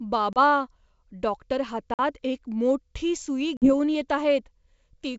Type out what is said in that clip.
बाबा, डॉक्टर हातात एक मोठी सुई घेऊन येत आहेत. ती